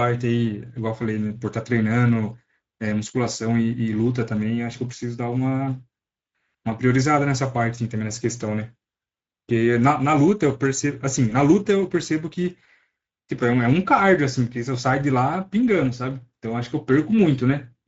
parte aí, igual eu falei, né? Por estar treinando é, musculação e, e luta também, eu acho que eu preciso dar uma, uma priorizada nessa parte, assim, também nessa questão, né? Porque na, na luta eu percebo... Assim, na luta eu percebo que Tipo, é um, é um cardio, assim, porque se eu saio de lá pingando, sabe? Então acho que eu perco muito, né?